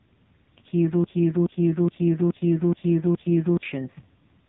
Hirudoid expectations